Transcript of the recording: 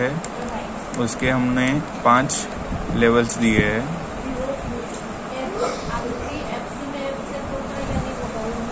हैं उसके हमने पांच लेवल्स दिए हैं